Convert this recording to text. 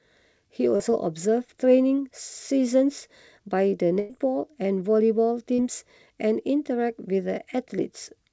he also observed training seasons by the netball and volleyball teams and interacted with the athletes